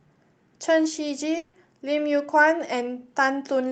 Chen Shiji Lim Yew Kuan and Tan Thoon